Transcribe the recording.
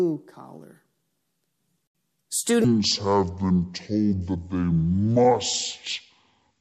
collar. Students have been told that they must